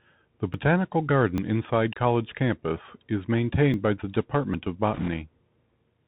The Botanical Garden inside college campus is maintained by the Department of Botany.